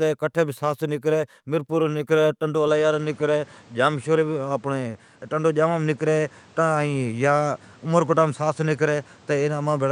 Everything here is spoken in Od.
او جا جٹھی بی ساس نکری میرپوریم نکری، ٹنڈی الھیارام نکری، عمر کوٹام نکری این امان بھیڑی